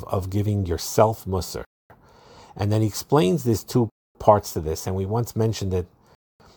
of giving yourself musr. And then he explains these two parts to this. And we once mentioned that